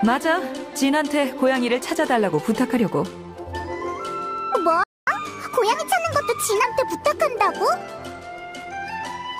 맞아. 진한테 고양이를 찾아달라고 부탁하려고. 뭐? 고양이 찾는 것도 진한테 부탁한다고?